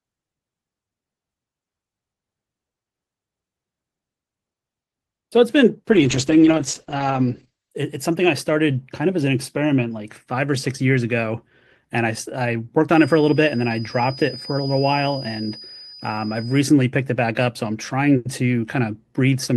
So it's been pretty interesting. You know, it's um, it, it's something I started kind of as an experiment like five or six years ago, and I s- I worked on it for a little bit, and then I dropped it for a little while, and um, I've recently picked it back up. So I'm trying to kind of breathe some